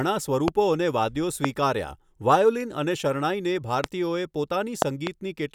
ઘણાં સ્વરૂપો અને વાદ્યો સ્વીકાર્યાં. વાયોલીન અને શરણાઈને ભારતીયોએ પોતાની સંગીતની